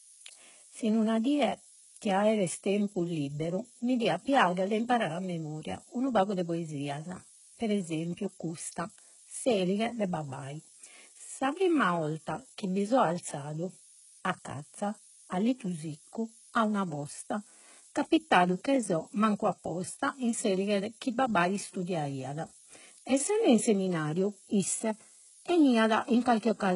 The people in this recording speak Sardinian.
Si in una die dia aere tempus liberu mi diat piaghere de imparare a memoria unu pagu de poesias. Pre esempiu custa, s’elighe de babbai. Sa primma 'orta chi bi so arzadu a cazza a Litu Siccu a una posta capitadu che so mancu apposta in s'elighe chi babbai istudiaiat. Essende in seminariu isse 'eniat in calchi